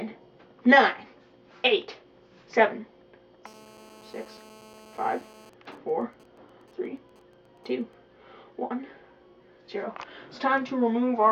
nine, eight, seven, six, five, four, three, two, one, zero. It's time to remove our